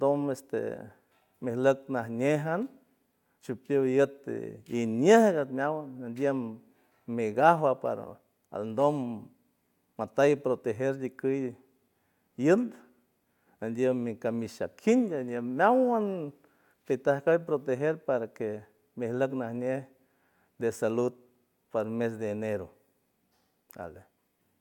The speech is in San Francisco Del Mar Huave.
misemejlüc najnéjan chipiow iüt iniejgat meáwan nandiüm megajwa palndom matüy protejer ticüy iünd andiüm micamixaquinaniüm meáwan petajcüy protejer paraque mejlüc najnej nde salut par mes de enero ale.